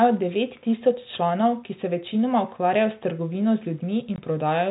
devet tisoč članov, ki se večinoma ukvarjajo s trgovino z ljudmi in prodajo